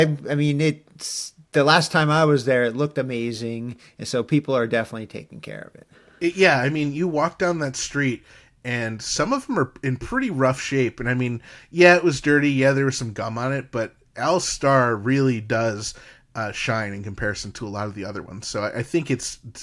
I mean, it's the last time I was there, it looked amazing, and so people are definitely taking care of it. Yeah, I mean, you walk down that street, and some of them are in pretty rough shape. And I mean, yeah, it was dirty. Yeah, there was some gum on it, but Al Star really does uh, shine in comparison to a lot of the other ones. So I, I think it's, it's,